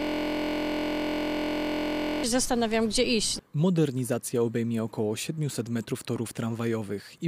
zastanawiam gdzie iść. Modernizacja obejmie około 700 metrów torów tramwajowych i